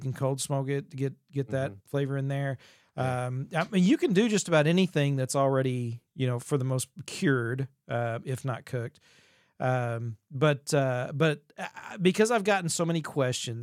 can cold smoke it to get get that mm-hmm. flavor in there. Um, I mean, you can do just about anything that's already, you know, for the most cured, uh, if not cooked. Um, but uh, but uh, because I've gotten so many questions,